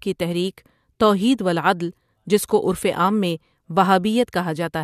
کی تحریک توحید والعدل جس کو عرف عام میں وہابیت کہا جاتا